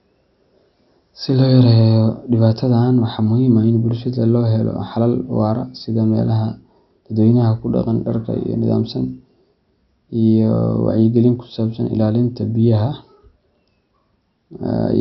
Si loo yareeyo dhibaatadan, waxaa muhiim ah in bulshada loo helo xalal waara sida meelaha dadweynuhu ku dhaqaan dharka oo nidaamsan, iyo wacyigelin ku saabsan ilaalinta